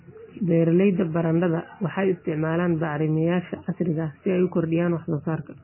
Beeralayda baradhada waxay isticmaalaan bacrimiyeyaasha casriga ah si ay u kordhiyaan wax soo saarka.